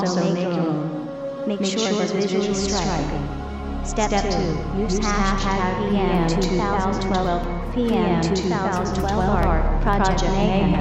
also, make your own. Make, make sure it's visually striking. Step, Step 2. Use hashtag PM 2012, PM 2012 art, Project Mayhem